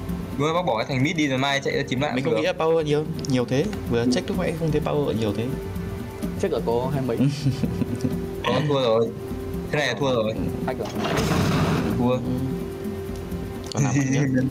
Vừa bác bỏ cái thành mid đi rồi mai chạy ra chiếm lại. Mình không nghĩ là power nhiều nhiều thế. Vừa check lúc nãy không thấy power nhiều thế. Check ở có hai mấy. Có thua rồi. Cái này là thua rồi. Hack rồi. Thua. Ừ. Con nào mạnh nhất?